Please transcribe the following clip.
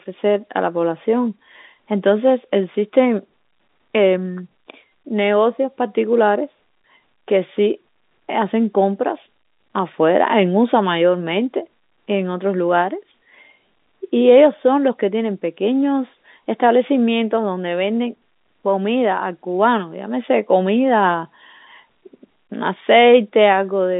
ofrecer a la población. Entonces existen em, negocios particulares que sí hacen compras afuera, en USA mayormente, en otros lugares Y ellos son los que tienen pequeños establecimientos donde venden comida al cubano, llámese comida, un aceite, algo de,